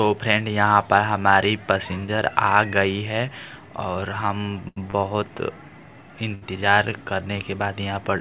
so friend यहाँ पर हमारी पैसेंजर आ गई है और हम बहुत इंतज़ार करने के बाद यहाँ पर